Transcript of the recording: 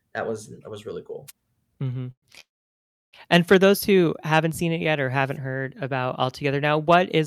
that was that was really cool mm-hmm. and for those who haven't seen it yet or haven't heard about all together now what is